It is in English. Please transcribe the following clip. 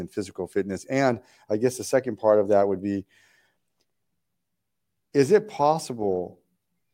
and physical fitness. And I guess the second part of that would be is it possible